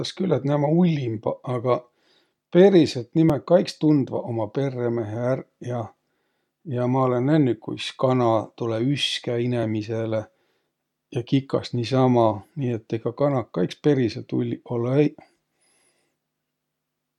külh, et nä ummaq ullimbaq, agaq periselt nimäq ka iks tundvaq uma perremehe ärq ja, ja ma olõ nännüq, kuis kana tulõ üskä ineisele ja kikas niisama. Nii et egaq kanaq ka iks periselt ulliq olõ-õiq.